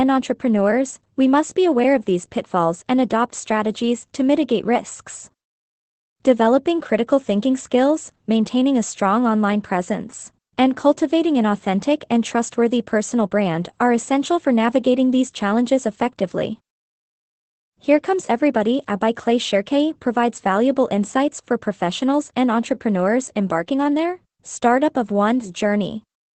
and entrepreneurs, we must be aware of these pitfalls and adopt strategies to mitigate risks. Developing critical thinking skills, maintaining a strong online presence, and cultivating an authentic and trustworthy personal brand are essential for navigating these challenges effectively. Here Comes Everybody by Clay Shirky provides valuable insights for professionals and entrepreneurs embarking on their startup of one's journey.